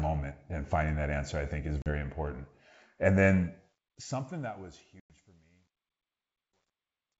moment and finding that answer, I think is very important. And then something that was huge for me was finding